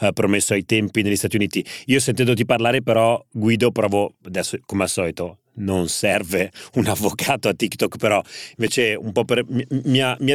eh, promesso ai tempi negli Stati Uniti. Io sentendoti parlare però, Guido, provo adesso come al solito non serve un avvocato a TikTok, però invece un po' per mia, mia